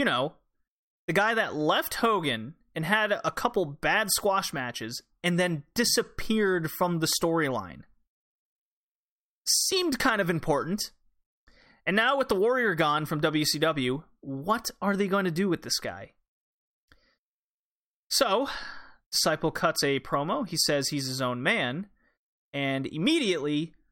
know, the guy that left Hogan and had a couple bad squash matches and then disappeared from the storyline. Seemed kind of important. And now with the Warrior gone from WCW, what are they going to do with this guy? So, Disciple cuts a promo. He says he's his own man. And immediately,